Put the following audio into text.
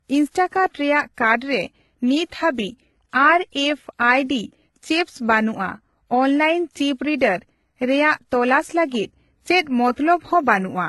ᱤᱥᱴᱟᱠᱟᱨᱴ ᱨᱮᱭᱟᱜ ᱠᱟᱨᱰ ᱨᱮ ᱱᱤᱛ ᱦᱟᱹᱵᱤᱡ R F I D chips ᱵᱟᱹᱱᱩᱜᱼᱟ, ᱚᱱᱟᱞᱟᱹᱜᱤᱫ ᱪᱤᱯ ᱨᱤᱰᱚᱨ ᱨᱮᱭᱟᱜ ᱛᱚᱞᱟᱥ ᱞᱟᱹᱜᱤᱫ ᱪᱮᱫ ᱢᱚᱛᱞᱚᱵ ᱦᱚᱸ ᱵᱟᱹᱱᱩᱜᱼᱟ